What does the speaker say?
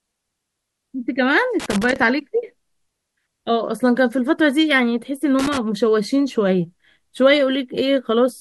انت كمان اتطبقت عليك دي؟ اه اصلا كان في الفترة دي يعني تحس ان هما مشوشين شوية شوية يقولك ايه خلاص